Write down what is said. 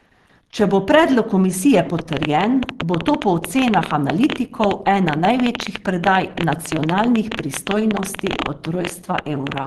Če bo predlog komisije potrjen, bo to po ocenah analitikov ena največjih predaj nacionalnih pristojnosti od rojstva evra.